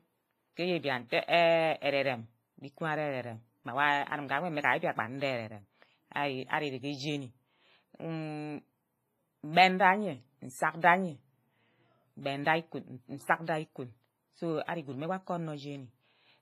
ke ibibian nte enh ere-rem nwor are-rem, mme gam wor mbiakpan arear ke ere-rem ari ereke jeni. mben diahe, nsack diahe, mben dia ikun, nsag dia ikun, so arigud mme uwaka onor jeni,